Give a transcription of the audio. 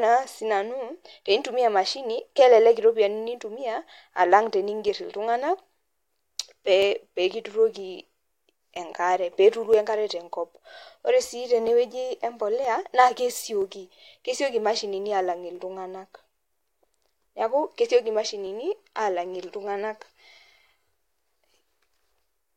naa sinanu pee intumiyia emashini, kelelek iropiyani nintumia alang teniingerr iltunganak pee kituroki enkare. Pee eturu enkare tenkop. Wore sii tenewoji empolea, naa kesieki imashinini aalang iltunganak. Neeku kesieki imashinini aalang iltunganak.